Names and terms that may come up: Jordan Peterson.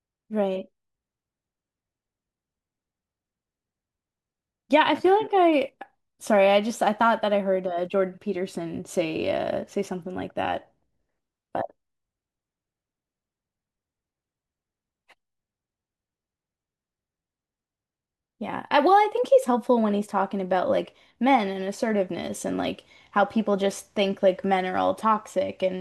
Right. Yeah, I feel like I sorry, I just I thought that I heard uh, Jordan Peterson say uh, say something like that. Yeah. I, well, I think he's helpful when he's talking about like men and assertiveness and like how people just think like men are all toxic and